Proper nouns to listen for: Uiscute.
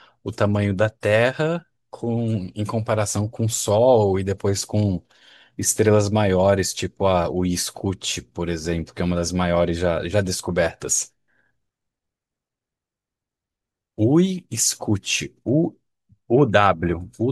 o tamanho da Terra com, em comparação com o Sol e depois com estrelas maiores, tipo a Uiscute, por exemplo, que é uma das maiores já, já descobertas. Uiscute, U, UW,